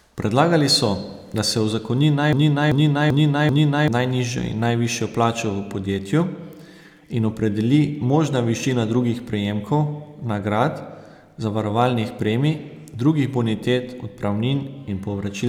Predlagali so, da se uzakoni največje najnižjo in najvišjo plačo v podjetju in opredeli možna višina drugih prejemkov, nagrad, zavarovalnih premij, drugih bonitet, odpravnin in povračil